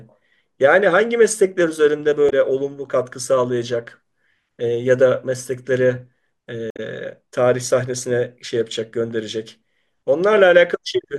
Yani hangi meslekler üzerinde böyle olumlu katkı sağlayacak e, ya da meslekleri e, tarih sahnesine şey yapacak, gönderecek. Onlarla alakalı şey.